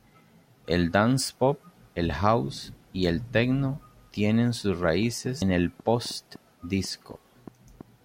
El dance-pop, el house y el techno tienen sus raíces en el post-disco.